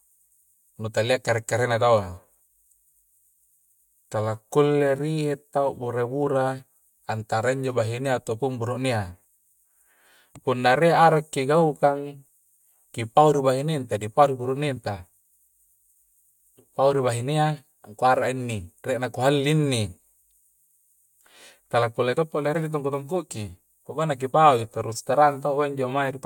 nutalea kare-karena taua, talla kulle rie tau bura-bura antara injo bahine ya ataupun bura'ne ya, punna a'ra ki kigaukang kipahuki ri bahinengta kipahuki bura'nengta, ri pau bahinea ngangku a'ra inni rie ku halling inni, tala kulle to'pa lerena nu tongko-tongkoki, pokoknya kipaui terus terang taua injo maeng ri